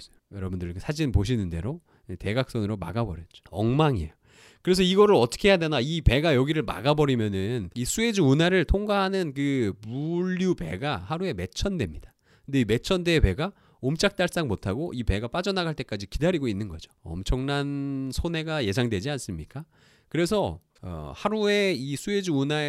여러분들 사진 보시는 대로 대각선으로 막아버렸죠. 엉망이에요. 그래서 이거를 어떻게 해야 되나 이 배가 여기를 막아버리면은 이 수에즈 운하를 통과하는 그 물류 배가 하루에 몇천 대입니다. 근데 이 몇천 대의 배가 옴짝달싹 못하고 이 배가 빠져나갈 때까지 기다리고 있는 거죠. 엄청난 손해가 예상되지 않습니까? 그래서 어, 하루에 이 수에즈 운하에서